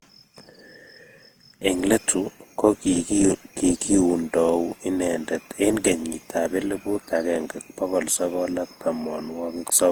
eng' letu ko kikiundou inendet eng' kenyitab elput agenge bokol sokol ak tamanwokik